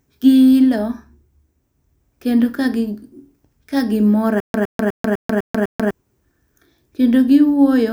gi ilo, kendo kagi, kagimor Kendo giwuoyo,